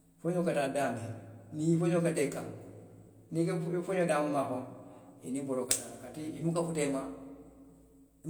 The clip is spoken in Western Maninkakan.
foňoo ka taa daamiŋ, niŋ foňoo ka taa i kaŋ, niŋ ka, foxoo ka taa daamiŋ maafaŋo, i niŋ boroo ka taa i buka futa i ma. i